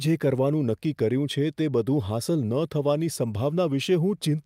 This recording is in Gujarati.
જે કરવાનું નક્કી કર્યું છે તે બધું હાંસલ ન થવાની સંભાવના વિશે હું ચિંતિત